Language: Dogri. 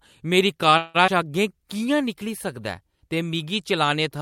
मेरी कारा शा अग्गें किʼयां निकली सकदा ऐ ते मिगी चलने